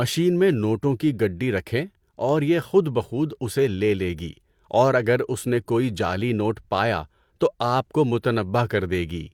Machine میں نوٹوں کی گڈی رکھیں اور یہ خود بخود اسے لے لے گی اور اگر اس نے کوئی جعلی نوٹ پایا تو آپ کو متنبہ کر دے گی۔